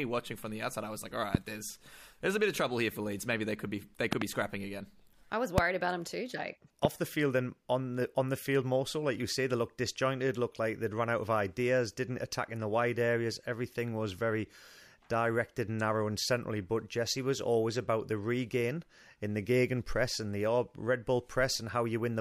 watching from the outside, I was like, all right, there's there's a bit of trouble here for Leeds. Maybe they could be they could be scrapping again. I was worried about them too, Jake. Off the field and on the on the field more so, like you say, they looked disjointed, looked like they'd run out of ideas, didn't attack in the wide areas. Everything was very directed, narrow, and centrally, but Jesse was always about the regain in the Gegen press and the oh, Red Bull press and how you win the